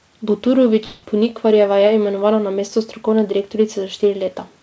Buturović Ponikvarjeva je imenovana na mesto strokovne direktorice za štiri leta.